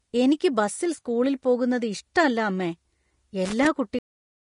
എനിക്ക് ബസിൽ സ്കൂളിൽ പോകുന്നത് ഇഷ്ടല്ല, അമ്മേ. എല്ലാ കുട്ടികളും